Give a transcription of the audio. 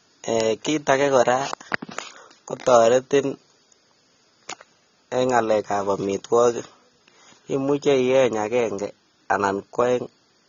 eeh kiit akee kora kotoretin eng' ng'alekab amitwokik imuche ieny akeng'e anan ko oeng